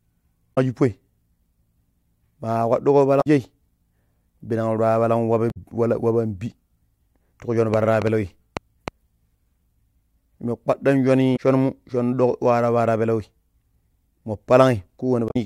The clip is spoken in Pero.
shuufoi ma kpadicco palan Minjei, biran rua yei palan waapa waapa, waapa an bi ti kui shoon pattira peleui mommo kpaddan shoonomu shoonmu shon a dok waru ya pethirapeleui mo palen'i. Kowani shoni